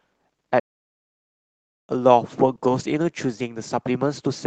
at a lot of work goes into choosing the supplements to